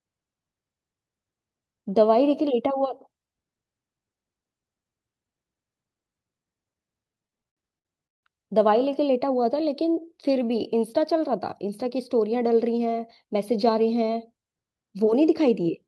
दवाई लेके लेटा हुआ दवाई लेके लेटा हुआ था लेकिन फिर भी इंस्टा चल रहा था इंस्टा की स्टोरियां डल रही हैं मैसेज जा रहे हैं वो नहीं दिखाई दिए